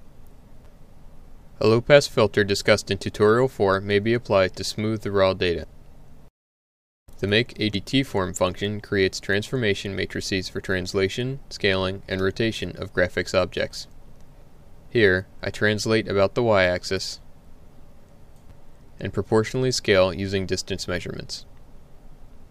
A low-pass filter discussed in Tutorial 4 may be applied to smooth the raw data. The MakeHGTForm function creates transformation matrices for translation, scaling, and rotation of graphics objects. Here, I translate about the y-axis and proportionally scale using distance measurements.